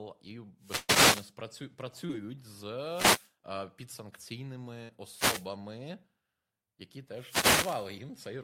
і безпосередньо спрацю... працюють з е, підсанкційними особами, які теж давали їм цей